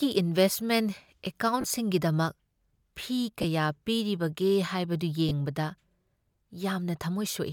investment ꯑꯦꯀꯥꯎꯟꯠꯁꯤꯡꯒꯤꯗꯃꯛ ꯐꯤ ꯀꯌꯥ ꯄꯤꯔꯤꯕꯒꯦ ꯍꯥꯏꯕꯗꯨ ꯌꯦꯡꯕꯗ ꯌꯥꯝꯅ ꯊꯃꯣꯏ ꯁꯣꯛꯏ